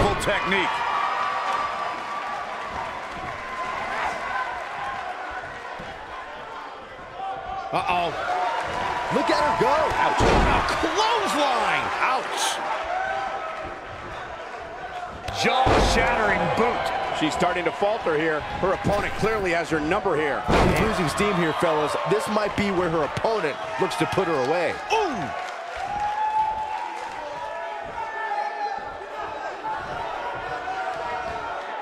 technique. Uh-oh. Look at her go. Ouch. A clothesline. Ouch jaw-shattering boot. She's starting to falter here. Her opponent clearly has her number here. She's losing steam here, fellas. This might be where her opponent looks to put her away. Ooh!